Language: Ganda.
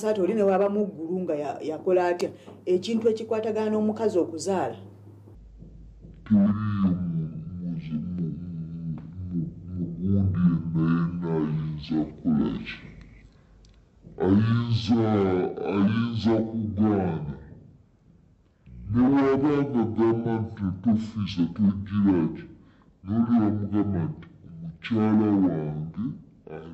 kasaato oli newaba muggulu nga yakola atya ekintu ekikwatagana n'omukazi okuzaala teriyo mugundi yenna yenna ayinza kukolaki ayinza kugaana hmm. newaba ngagamba nti tofiisa togiraki noli wamugamba nti omukyala wange ali